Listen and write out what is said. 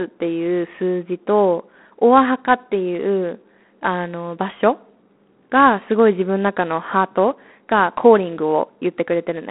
っていう数字とオアハカっていうあの場所がすごい自分の中のハートがコーリングを言ってくれてるんだ